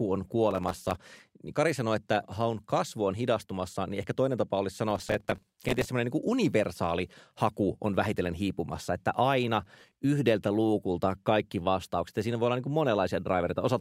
on kuolemassa. Niin Kari sanoi, että haun kasvu on hidastumassa, niin ehkä toinen tapa olisi sanoa se, että kenties semmoinen niin universaali haku on vähitellen hiipumassa, että aina yhdeltä luukulta kaikki vastaukset. Ja siinä voi olla niin monenlaisia drivereita. Osalta